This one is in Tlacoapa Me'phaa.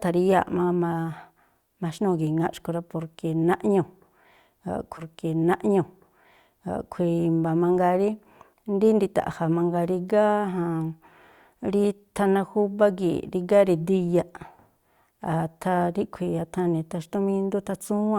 xátha̱ríyáa̱ꞌ má ma maxnúu̱ gi̱ŋááꞌ xkui̱ rá, porke naꞌñuu̱, a̱ꞌkhui̱ i̱mba̱ mangaa rí rí ndita̱ꞌja̱ mangaa rígá jan rí thana júbá gii̱ꞌ, rígá ri̱díyaꞌ, atha ríꞌkhui̱, athani̱ athaxtúmíndú, athatsúwáa̱n